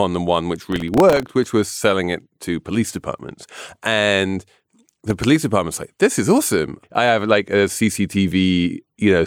the one which really worked, which was selling it to police departments. And the police department's like, this is awesome. I have like a CCTV, you know,